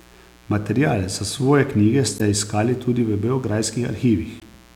Material za svoje knjige ste iskali tudi v beograjskih arhivih.